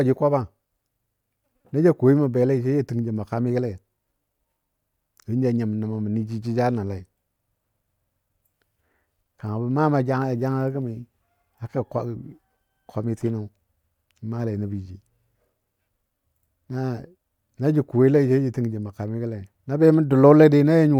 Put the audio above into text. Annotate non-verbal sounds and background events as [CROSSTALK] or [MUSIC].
naji koi mə belei sai ja təng jə ma kamigole don ja nyim mə niji jəjalənole. Kanga bə maam a jangagɔ gəm, haka [HESITATION] kwamitino nən maale nəbo ji na jə koile sai ja təng jə maa kamigɔle. Na be mə dou lɔle dai na ya nyuwa